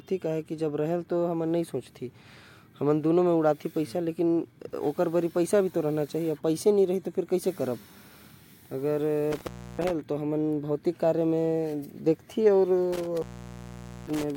खर्चा करथी। ओकर बर पाइसा रहेल तब ना जब पाइसा रहेल तो खर्चा करथी। अब जानथस ना गांव कति मिलेल सौ